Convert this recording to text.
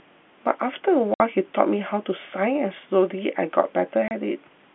but after a while he taught me how to sign and slowly I got better at it